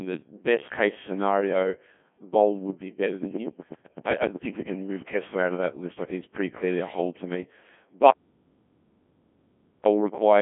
and the best case scenario, Bol would be better than him. I, I think we can move Kessler out of that list. Like he's pretty clearly a hold to me, but Ball requires